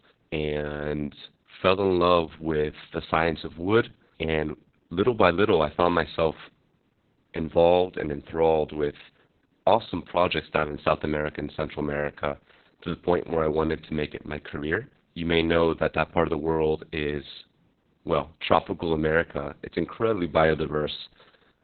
and fell in love with the science of wood. And little by little, I found myself involved and enthralled with awesome projects down in South America and Central America to the point where I wanted to make it my career. You may know that that part of the world is, well, tropical America. It's incredibly biodiverse,